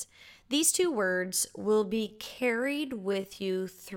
These two words will be carried with you